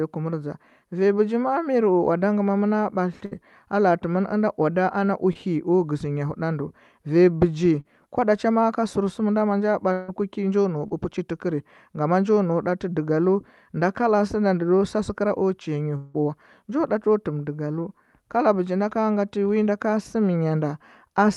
kumur dȝa vanya bɚgi ma’a miro owada ngɚ mɚna bathti a la’a tɚ mɚn ɚnda owada ana whe o gɚȝi nya huɗu ndɚ vanya begi kwa ɗa cha ma’a ka sɚrsuma nda ma ja batliti ku ki njo nau ɓupichi tɚkɚrɚ nga ma njo nau ɗati dɚgalu nda kala sɚ nda ndo satseu chiya yi hubu wa njo ɗa ti tɚm dɚgalu kala bɚgi nda ka ngati nda ka sɚm nya nda a